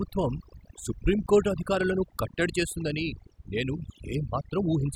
ప్రభుత్వం సుప్రీంకోర్టు అధికారాలను కట్టడి చేస్తుందని నేను ఏ మాత్రం ఊహించలేదు.